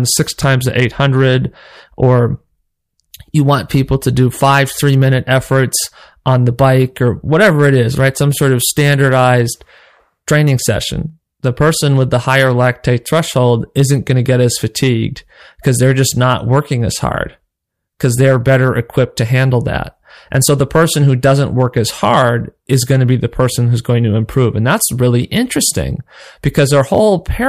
six times the 800 or you want people to do five three minute efforts on the bike or whatever it is right some sort of standardized training session, the person with the higher lactate threshold isn't going to get as fatigued because they're just not working as hard because they're better equipped to handle that. And so the person who doesn't work as hard is going to be the person who's going to improve. And that's really interesting because our whole